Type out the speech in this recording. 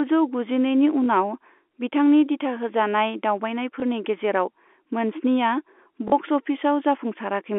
गुजिनैनि उनाव, बिथांनि दिथाहोजानाय दावबायनायफोरनि गेजेराव मोनस्निया बक्स अफिसाव जाफुंसाराखैमोन।